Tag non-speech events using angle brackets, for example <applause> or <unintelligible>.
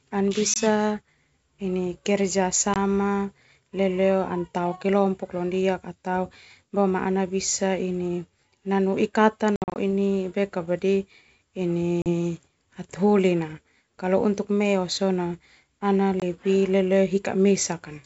bisa <noise> ini kerja sama leleo tao kelompok londiak atau boma ana bisa ini nanu ikatan no ini <unintelligible> ini hataholi na. Kalau untuk meo sona ana lebih <unintelligible> hikada mesakana.